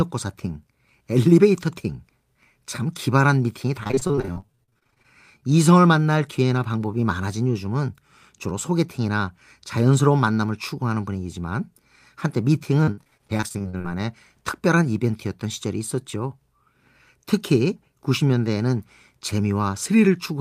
학력고사 팅, 엘리베이터 팅, 참 기발한 미팅이 다 있었네요. 이성을 만날 기회나 방법이 많아진 요즘은 주로 소개팅이나 자연스러운 만남을 추구하는 분위기지만 한때 미팅은 대학생들만의 특별한 이벤트였던 시절이 있었죠. 특히 90년대에는 재미와 스릴을